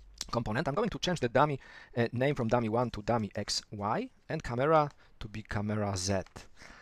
component, I'm going to change the dummy uh, name from dummy1 to dummyxy and camera to be camera z.